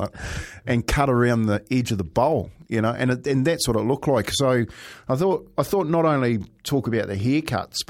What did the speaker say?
it and cut around the edge of the bowl, you know." And it, and that's what it looked like. So I thought I thought not only talk about the haircuts,